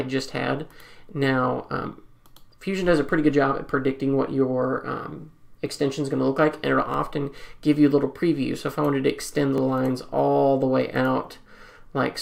just had. Now, um, Fusion does a pretty good job at predicting what your um, extension is going to look like, and it'll often give you a little preview. So if I wanted to extend the lines all the way out, like